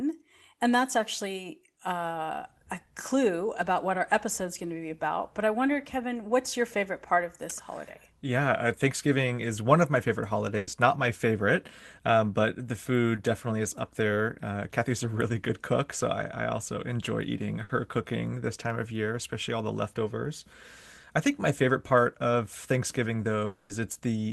And that's actually uh, a clue about what our episode is going to be about. But I wonder, Kevin, what's your favorite part of this holiday? Yeah, uh, Thanksgiving is one of my favorite holidays. Not my favorite, um, but the food definitely is up there. Uh, Kathy's a really good cook, so I, I also enjoy eating her cooking this time of year, especially all the leftovers. I think my favorite part of Thanksgiving, though, is it's the